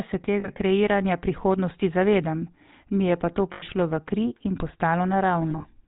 se tega kreiranja prihodnosti zavedam, mi je pa to prišlo v kri in postalo naravno.